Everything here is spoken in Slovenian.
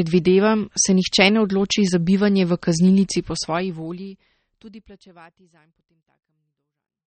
predvidevam, se nihče ne odloči za bivanje v kaznilnici po svoji volji, tudi plačevati zanj potemtakem ni dolžan.